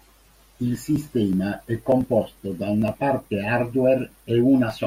Il sistema è composto da una parte hardware e una